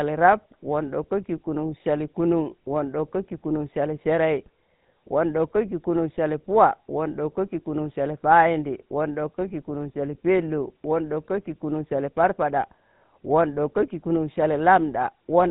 rab, won ɗok ka ki kunuṇ sali kunuṇ, won ɗok ka ki kunuṇ sali serei, won ɗok ka ki kunuṇ sali puwa, won ɗok ka ki kunuṇ sali payindi, won ɗok ka ki kunuṇ sali pelou, won ɗok ka ki kunuṇ sali Parpaɗa won ɗok ka ki kunuṇ sali lambɗa, won